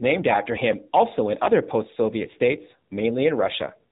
named after him also in other Post-Soviet states, mainly in Russia.